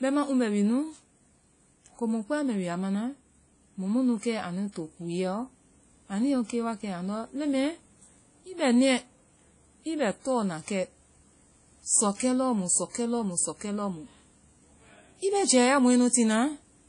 bɛima ŋ bɛ wi nu, komu kpɛɛ mbɛ wi a mana, mɔ mu nu kɛ anui to kúuyɛɔ, anu yɛŋ kee wakɛ andɔ leŋ mɛɛ, í bɛ niɛ, i bɛ tɔɔna kɛ, sɔkɛ lɔɔ mu, sɔkɛ lɔɔ mu, sɔkɛ lɔɔ mu, i bee jɛɛ ya mɔɛ nu tina?